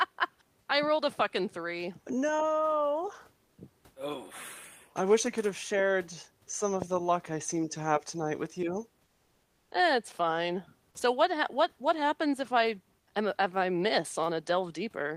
I rolled a fucking three. No. Oh. I wish I could have shared some of the luck I seem to have tonight with you. Eh, it's fine. So what ha- what what happens if I am if I miss on a delve deeper?